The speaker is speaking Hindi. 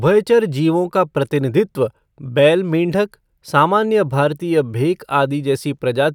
उभयचर जीवों का प्रतिनिधित्व बैल मेंढक, सामान्य भारतीय भेक आदि जैसी प्रजातियों